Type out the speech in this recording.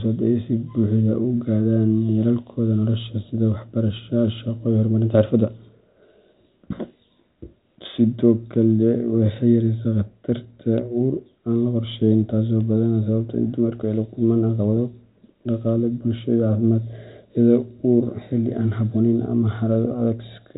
ay si buuxda u gaadhaan yoolalkooda nolosha sida waxbarasho, shaqo iyo horumarinta xirfadooda. Sidoo kale, waxay yaraysaa khatarta uur aan la qorshayn, taas oo badanaa sababta in dumarku ay la kulmaan caqabado dhaqaale, bulsho iyo caafimaad, sida uur xilli aan habboonayn ama xaalado adag